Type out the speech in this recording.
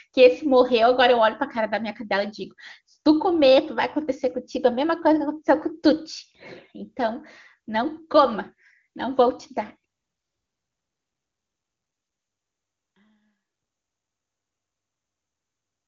que esse morreu, agora eu olho para a cara da minha cadela e digo: se tu comer, tu vai acontecer contigo a mesma coisa que aconteceu com o Tuti. Então, não coma, não vou te dar.